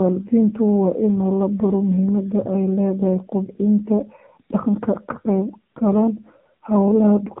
Waalidiinta waa in la baro muhimadda ay leedahay kobcinta dhaqanka ka qayb galka hawlaha